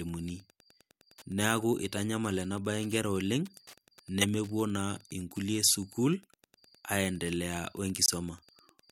ilmwalimuni. Neaku eitanyamal ena toki inkera oleng', nemepuo naa inkulie sukuul, aendelea we enkisoma.